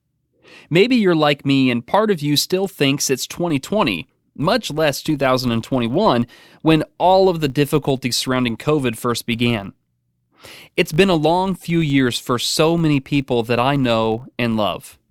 Maybe you're like me and part of you still thinks it's 2020, much less 2021, when all of the difficulties surrounding COVID first began. It's been a long few years for so many people that I know and love.